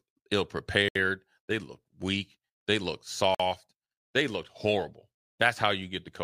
ill prepared, they looked weak, they looked soft, they looked horrible. That's how you get the coach